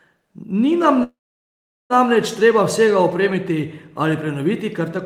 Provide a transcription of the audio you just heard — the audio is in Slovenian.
Ni nam namreč treba vsega opremiti ali prenoviti kar